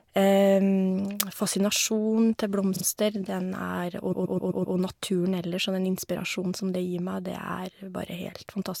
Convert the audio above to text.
Fascinasjonen til blomster den er og naturen ellers og den inspirasjonen som det gir meg, det er bare helt fantastisk.